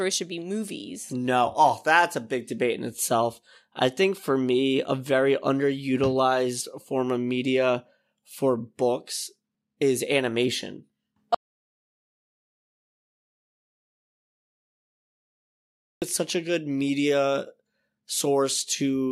stories should be movies. No. Oh, that's a big debate in itself. I think for me, a very underutilized form of media for books is animation. it's such a good media source to